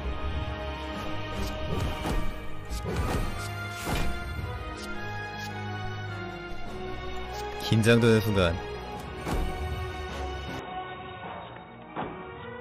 긴장되는 순간